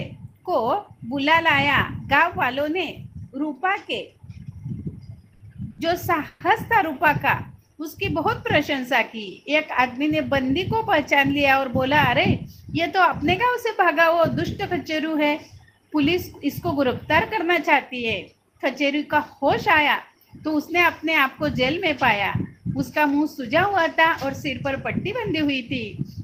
को बुला लाया गांव वालों ने रूपा के जो साहस था रूपा का उसकी बहुत प्रशंसा की एक आदमी ने बंदी को पहचान लिया और बोला अरे ये तो अपने गांव से भागा वो दुष्ट खचेरू है पुलिस इसको गिरफ्तार करना चाहती है खचेरू का होश आया तो उसने अपने आप को जेल में पाया उसका मुंह सूजा हुआ था और सिर पर पट्टी बंधी हुई थी